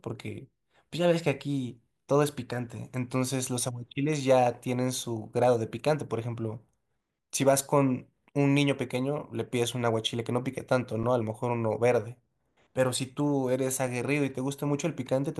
porque pues ya ves que aquí todo es picante. Entonces, los aguachiles ya tienen su grado de picante. Por ejemplo, si vas con un niño pequeño, le pides un aguachile que no pique tanto, ¿no? A lo mejor uno verde. Pero si tú eres aguerrido y te gusta mucho el picante, te